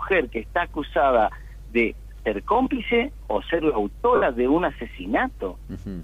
mujer que está acusada de ser cómplice o ser la autora de un asesinato.